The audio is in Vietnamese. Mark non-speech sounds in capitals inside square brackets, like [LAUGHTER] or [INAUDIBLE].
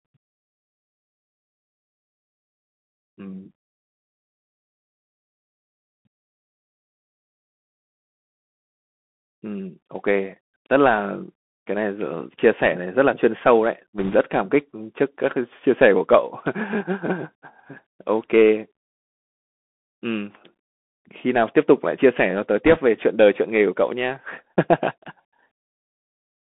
ừ ừ ok rất là cái này dự- chia sẻ này rất là chuyên sâu đấy mình rất cảm kích trước các cái chia sẻ của cậu [LAUGHS] ok ừ khi nào tiếp tục lại chia sẻ cho tớ tiếp về chuyện đời chuyện nghề của cậu nhé